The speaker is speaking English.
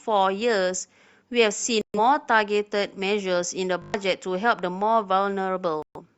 four years we've seen more targeted measures in the Budget to help the more vulnerable